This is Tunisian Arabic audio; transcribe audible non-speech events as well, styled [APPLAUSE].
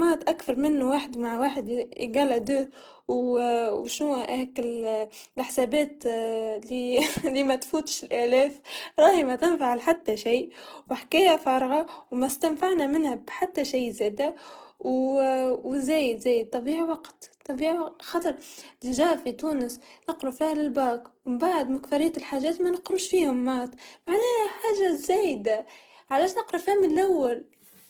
الرياضيات أكثر منو واحد على واحد يساوي ثنين، و شنوا هاك الحسابات ليا [LAUGHS] لتمتفوتش الآلاف راها متنفع حتى شيء و حكايا فارغه و مستنفعنا منها بحتى شي زادا، و [HESITATION] زايد زايد طبيعي وقت، طبيعي وقت خاطر ديجا في تونس نقرو فيها الباك و منبعد مكفريت حاجات منقروش فيهم رياضيات معناه حاجه زايدا علاش نقرا فيها ماللول.